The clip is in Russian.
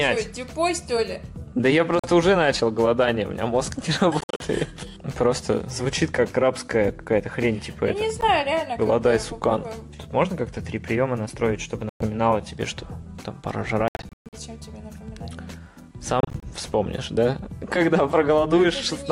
Что, тюпой, что ли? Да я просто уже начал голодание, у меня мозг не работает. Просто звучит как рабская какая-то хрень, типа это. Не знаю, реально. Голодай, сукан. Тут можно как-то три приема настроить, чтобы напоминало тебе, что там пора жрать. Зачем тебе напоминать? Сам вспомнишь, да? Когда ну, проголодуешь 16